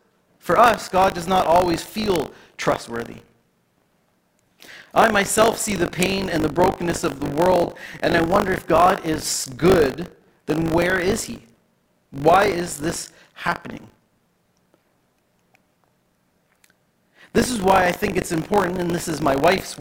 for us, God does not always feel trustworthy. I myself see the pain and the brokenness of the world, and I wonder if God is good, then where is he? Why is this happening? This is why I think it's important, and this is my wife's